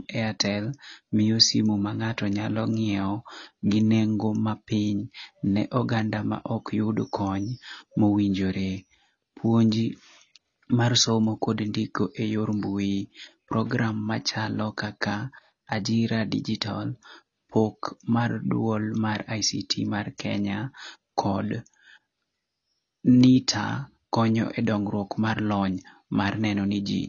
airtel, miyo simu ma ng'ato nyalo ng'iewo gi nengo mapiny ne oganda ma ok yud kony mowinjore. Puonji mar somo kod ndiko e yor mbui. Program machalo kaka ajira digital, pok mar duol mar ICT mar Kenya, kod NITA konyo e dongruok mar lony mar neno ni ji